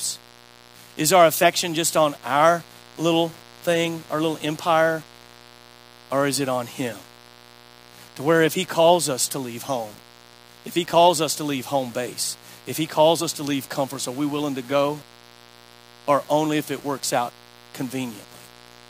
Is our affection just on our little thing, our little empire, or is it on Him? To where if He calls us to leave home, if He calls us to leave home base, if He calls us to leave comfort, are we willing to go? Or only if it works out conveniently?